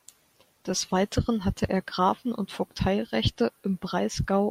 Des Weiteren hatte er Grafen- und Vogteirechte im Breisgau